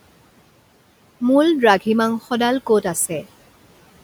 মূল দ্ৰাঘিমাংশডাল ক'ত আছে